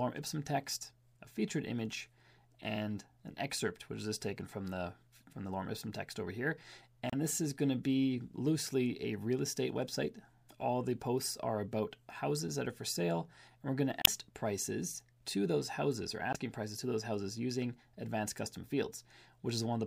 lorem ipsum text, a featured image, and an excerpt, which is just taken from the from the lorem ipsum text over here. And this is going to be loosely a real estate website. All the posts are about houses that are for sale, and we're going to list prices to those houses or asking prices to those houses using Advanced Custom Fields, which is one of the